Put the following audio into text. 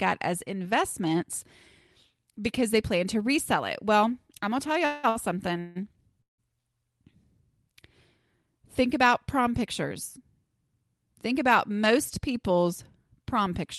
at as investments because they plan to resell it. Well, I'm going to tell y'all something think about prom pictures. Think about most people's prom